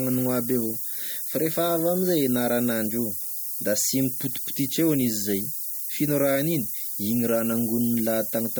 io aby evao fa refa avy amizay e naranandro da sy mipotipotitra eo an'izy zay f'ino e raha aniny igny raha nangoniny latagny